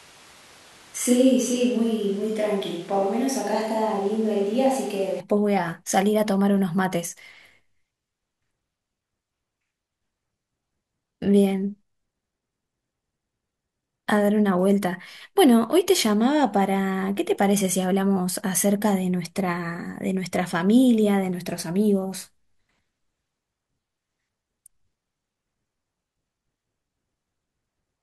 Sí, sí, muy, muy tranqui. Por lo menos acá está lindo el día, así que después voy a salir a tomar unos mates. Bien, a dar una vuelta. Bueno, hoy te llamaba para, ¿qué te parece si hablamos acerca de nuestra, de nuestra familia, de nuestros amigos?